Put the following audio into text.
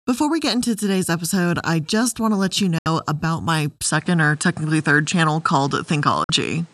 Before we get into today's episode, I just want to let you know about my second or technically third channel called Thinkology.